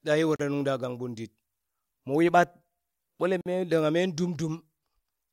daye were nuŋ dagangɓon dit mowi ɓat ɓwele meen dangha meen dumdum